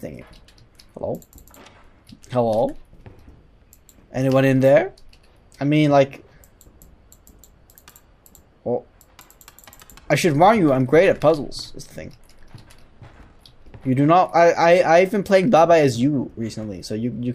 thing. Hello? Hello? Anyone in there? I mean, like... Well... I should warn you, I'm great at puzzles, is the thing. You do not... I, I, I've been playing Baba Is You recently, so you, you